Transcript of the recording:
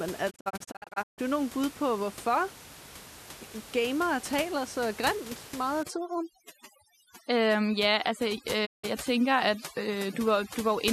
men altså, Sarah, har du nogen bud på, hvorfor gamere taler så grimt meget af tiden? Øhm, ja, altså, øh, jeg tænker, at øh, du, var, du var jo